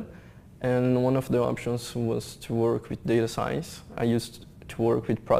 and one of the options was to work with data science. I used to work with product